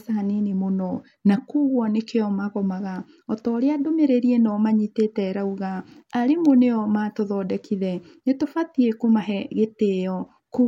nini mũno na kwoguo nĩkĩo magomaga, o taũrĩa ndũmĩrĩri ĩno manyitĩte irauga, arimũ nĩo matuthondekire nĩtũbatie kũmahe gĩtĩo,